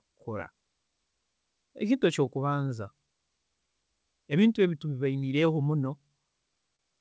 kukora, ekintu eky'okubanza ebintu ebi turoliireho muno